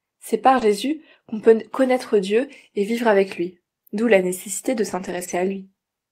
C'est par Jésus qu'on peut connaître Dieu et vivre avec lui, d'où la nécessité de s'intéresser à lui.